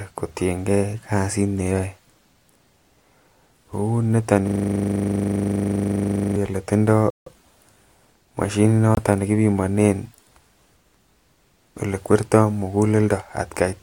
kotiyengee kasit neyoe kou niton ni kele tindoi moshinit noton nekipimonen ole kwerto mukuleldo atgai